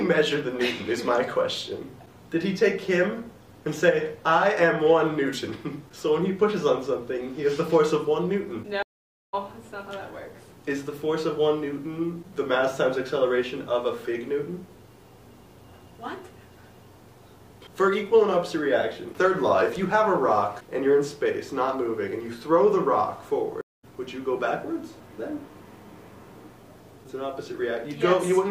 measure the newton is my question. Did he take him and say, I am one newton. so when he pushes on something, he has the force of one newton. No, that's not how that works. Is the force of one newton the mass times acceleration of a fig newton? What? for equal and opposite reaction. Third law, if you have a rock and you're in space, not moving, and you throw the rock forwards, would you go backwards then? It's an opposite reaction. You yes. go. You wouldn't